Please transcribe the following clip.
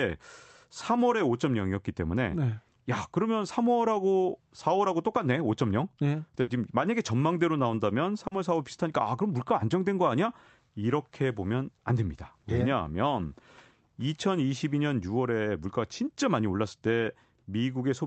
3월에 5.0이었기 때문에 네. 야, 그러면 3월하고 4월하고 똑같네. 5.0. 예. 근데 지금 만약에 전망대로 나온다면 3월, 4월 비슷하니까 아, 그럼 물가 안정된 거 아니야? 이렇게 보면 안 됩니다. 예. 왜냐하면 예. 2022년 6월에 물가가 진짜 많이 올랐을 때 미국의